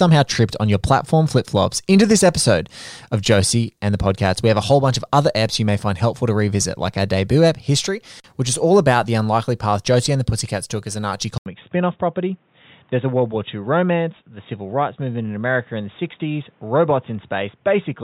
somehow tripped on your platform flip flops into this episode of Josie and the Pussycats, we have a whole bunch of other apps you may find helpful to revisit, like our debut app, History, which is all about the unlikely path Josie and the Pussycats took as an Archie comic spin off property. There's a World War II romance, the civil rights movement in America in the 60s, robots in space, basically,